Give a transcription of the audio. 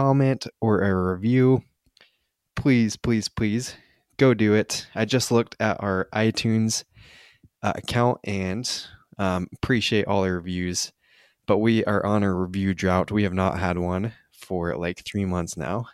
comment or a review, please, please, please go do it. I just looked at our iTunes uh, account and um, appreciate all the reviews, but we are on a review drought. We have not had one for like three months now.